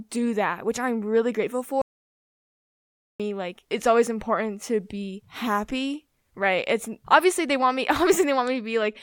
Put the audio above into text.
do that, which I'm really grateful for. me, like, it's always important to be happy right it's obviously they want me obviously they want me to be like